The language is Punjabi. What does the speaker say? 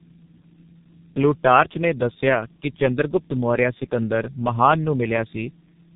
ਪਲੂਟਾਰਚ ਨੇ ਦੱਸਿਆ ਕਿ ਚੰਦਰਗੁਪਤ ਮੌਰੀਆ ਸਿਕੰਦਰ ਮਹਾਨ ਨੂੰ ਮਿਲਿਆ ਸੀ,